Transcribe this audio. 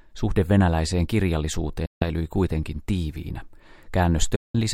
Suhde venäläiseen kirjallisuuteen säilyi kuitenkin tiiviinä. Käännöstöiden